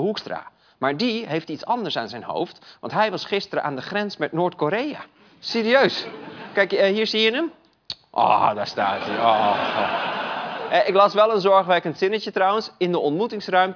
Hoekstra. Maar die heeft iets anders aan zijn hoofd. Want hij was gisteren aan de grens met Noord-Korea. Serieus. Kijk, hier zie je hem. Ah, daar staat hij. Oh. Eh, ik las wel een zorgwekkend zinnetje trouwens. In de ontmoetingsruimte